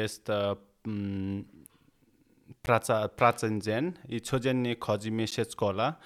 jest e, mm, praca, praca dzień i codziennie chodzimy się szkoła,